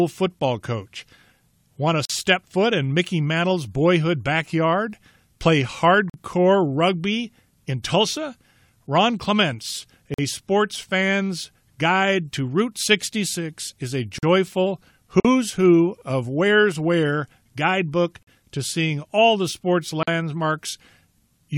football coach? Want to step foot in Mickey Mantle's boyhood backyard? Play hardcore rugby in Tulsa? Ron Clements, a sports fan's guide to Route 66 is a joyful who's who of where's where guidebook to seeing all the sports landmarks